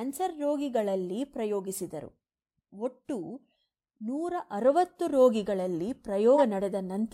cancer ರೋಗಿಗಳಲ್ಲಿ ಪ್ರಯೋಗಿಸಿದರು ಒಟ್ಟು ನೂರ ಅರವತ್ತು ರೋಗಿಗಳಲ್ಲಿ ಪ್ರಯೋಗ ನಡೆದ ನಂತರ